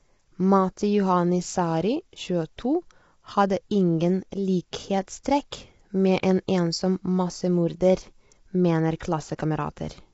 Matti Juhani Sari (22) hadde ingen likhetstrekk med en ensom massemorder, mener klassekamerater.